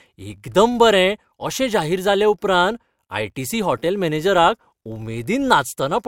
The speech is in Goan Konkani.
एकदम बरे अशें जाहीर जाल्याउपरांत आय. टी. सी. हॉटेल मॅनेजराक उमेदीन नाचतना